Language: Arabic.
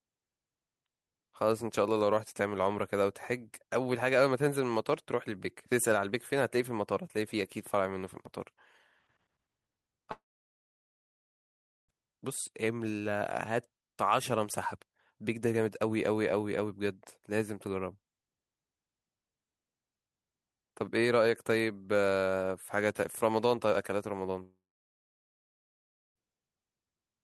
خلاص ان شاء الله لو رحت تعمل عمرة كده وتحج اول حاجة اول ما تنزل من المطار تروح للبيك تسأل على البيك فين هتلاقيه في المطار هتلاقيه فيه اكيد فرع منه في المطار بص املا هات عشرة مسحب بيك ده جامد قوي قوي قوي قوي بجد لازم تجربه طب ايه رأيك طيب آه، في حاجة تا- في رمضان طيب اكلات رمضان